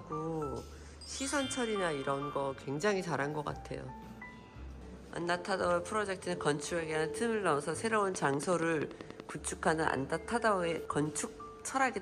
조합하고 시선 처리나 이런 거 굉장히 잘한 것 같아요. 안다타다오 프로젝트는 건축에게는 틈을 넣어서 새로운 장소를 구축하는 안다타다오의 건축 철학이